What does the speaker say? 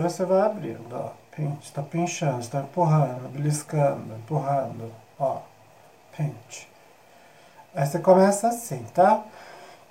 você vai abrindo, ó. Pint, está pinchando, está empurrando, beliscando, empurrando, ó. Pint. Aí você começa assim, tá?